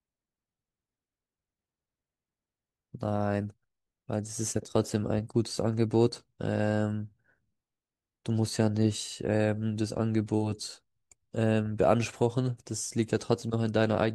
Nein, weil das ist ja trotzdem ein gutes Angebot. Ähm, du musst ja nicht ähm, das Angebot ähm, beanspruchen. Das liegt ja trotzdem noch in deiner eigenen